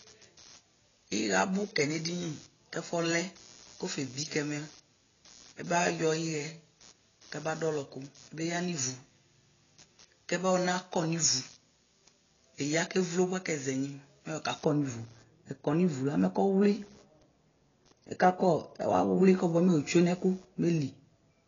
Iɣa abʋ kɛ nʋ edini kʋ afʋ kɔlɛ kɔfebi kɛ mɛ ɛbayɔ iyɛ keba dʋ ɔlɔku beya nivʋ kɛba nakɔ nivʋ eya kevlo wɛkɛ zɛnyi mɛ ɛyɔ kakɔ nivʋ ɛkɔ nivʋ la mɛ kowli ɛkakɔ kawli kabʋɛ mɛ otse nɛku meli